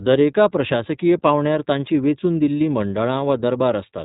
दरेका प्रशासकीय पावंड्यार तांचीं वेंचून दिल्लीं मंडळां वा दरबार आसतात.